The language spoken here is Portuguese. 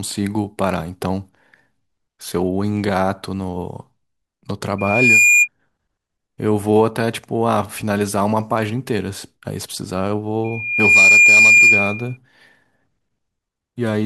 consigo parar. Então, se eu engato no, no trabalho, eu vou até, tipo, ah, finalizar uma página inteira. Se- Aí, se precisar, eu vou, eu varo até a madrugada. E aí,